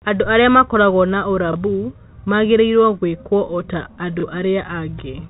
andũ arĩa makoragwo na ũrambu magĩrĩirũo gwĩkwo o ta andũ arĩa angĩ